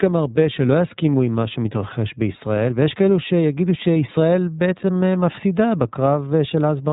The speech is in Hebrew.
גם הרבה שלא יסכימו עם מה שמתרחש בישראל, ויש כאלו שיגידו שישראל בעצם אה, מפסידה בקרב אה, של ההסברה.